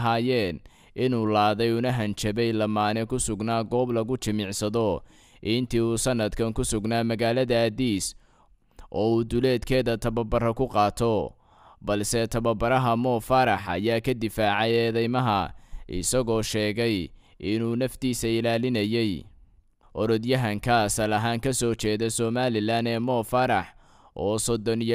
ahaayeen inuu laaday una hanjabay lamaane ku sugnaa goob lagu jimicsado intii uu sannadkan ku sugnaa magaalada aadiis oo uu duleedkeeda tababarro ku qaato balse tababaraha moo faarax ayaa ka difaacay eedeymaha isagoo sheegay inuu naftiisa ilaalinayay orodyahanka asal ahaan ka soo jeeda somalilan ee moo faarax oo soddon iyo